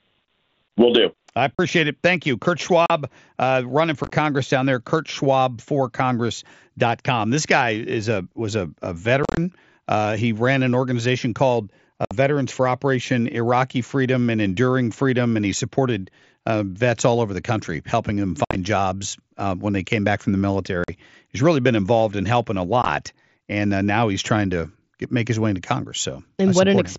We'll do. I appreciate it. Thank you. Kurt Schwab, uh, running for Congress down there, Kurt Schwab for Congress.com. This guy is a was a, a veteran. Uh, he ran an organization called uh, Veterans for Operation Iraqi Freedom and Enduring Freedom, and he supported uh, vets all over the country, helping them find jobs uh, when they came back from the military. He's really been involved in helping a lot, and uh, now he's trying to make his way into Congress. So, and I what an